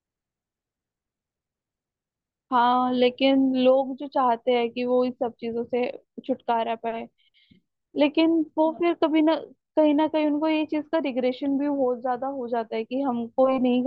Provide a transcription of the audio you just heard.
हाँ लेकिन लोग जो चाहते हैं कि वो इन सब चीजों से छुटकारा पाए लेकिन वो फिर कभी ना कहीं ना कहीं उनको ये चीज का रिग्रेशन भी बहुत ज्यादा हो जाता है कि हमको ये नहीं